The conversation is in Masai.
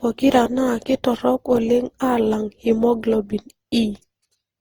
pokira naa kitorok oleng alang Hemoglobin E.